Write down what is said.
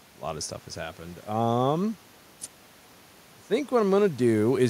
A lot of stuff has happened. Um, I think what I'm gonna do is